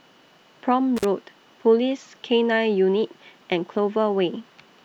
Prome Road Police K nine Unit and Clover Way